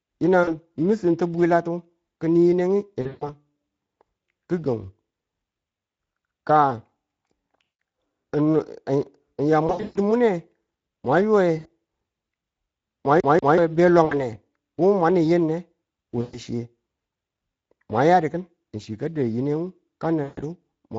yinang mi̱sinti bwilatu kin yi nge bwe limang gi̱gang. ka n- n- ngya mwale dinmune, mwa yi̱we mwa be longge wo mwa nun yine wedu chi mwa yadi ki̱n ng chi ka da yineng ka ninnedu mwa